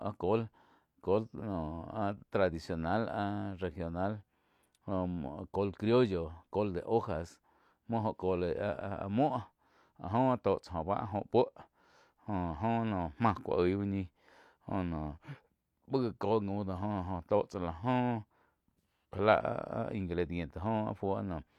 áh col-col noh áh tradicional áh regional jóh col criollo col de hojas muo óho cole áh-áh múoh áh jóh tó tsá óh báh óh puo jo-jo no máh ku oih úh ñih jóh noh múo gá kó gaun do joh-joh tó tsá áh joh já láh áh ingrediente óh áh fuó